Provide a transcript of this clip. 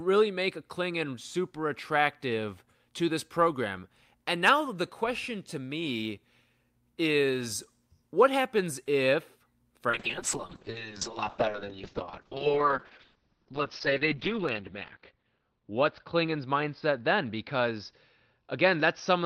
really make a Clingan super attractive to this program. And now the question to me is, what happens if Frank Anselem is a lot better than you thought, or let's say they do land Mac? What's Clingan's mindset then? Because again, that's some